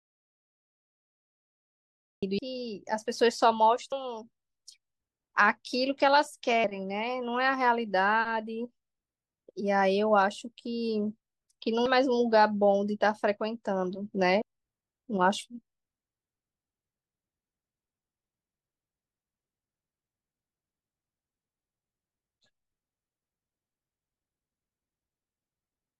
e que as pessoas só mostram aquilo que elas querem, né? Não é a realidade. E aí eu acho que, que não mais um lugar bom de estar frequentando, né? Não acho